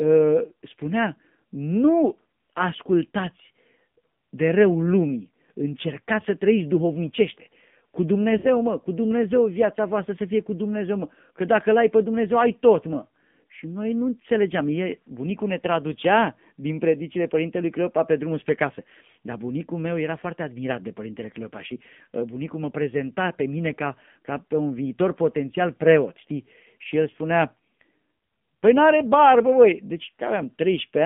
Ă, spunea, nu ascultați de răul lumii, Încercați să trăiți duhovnicește. Cu Dumnezeu, mă, cu Dumnezeu viața voastră să fie cu Dumnezeu, mă. Că dacă l-ai pe Dumnezeu, ai tot, mă. Și noi nu înțelegeam. E, bunicul ne traducea din predicile părintelui Cleopa pe drumul spre casă. Dar bunicul meu era foarte admirat de părintele Cleopa și uh, bunicul mă prezenta pe mine ca, ca pe un viitor potențial preot, știi? Și el spunea, păi n-are barbă, băi. Deci aveam 13